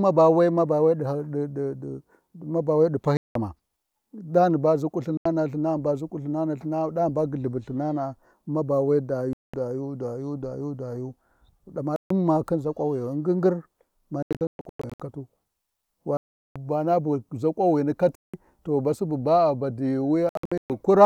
maba we maba ɗi hau ɗiɗi-ɗiɗi-ɗi pahyi ghama, tani ba ʒuƙu Lthinana, Lthinani ba ʒaƙu Lthinana ilthina ɗaniba gyullhubu Lthinana, mabawe dayu-dayu, dayu, dayu, amma ɗin ma khin ʒakwa wani nighin ngirngir, mani khin ʒaƙu wini katu, wana-wana bu ʒaƙwini kati to basi bu ba a badiyi wi ami ghi kuraum.